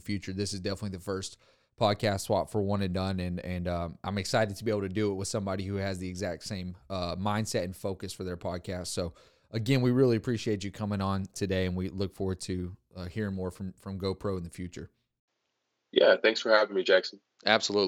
future. This is definitely the first podcast swap for one and done. And, and um, I'm excited to be able to do it with somebody who has the exact same uh, mindset and focus for their podcast. So, again, we really appreciate you coming on today, and we look forward to uh, hearing more from from GoPro in the future. Yeah, thanks for having me, Jackson. Absolutely.